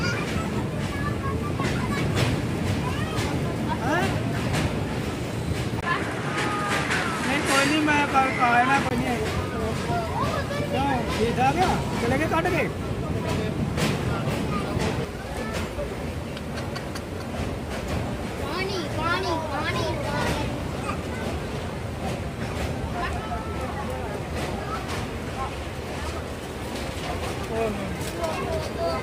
नहीं कोई नहीं मैं ना कोई नहीं ठीक ठाक चले गए काट के うん